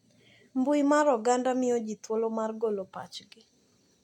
Mbui mar oganda miyo jii thuolo mar golo pachgi.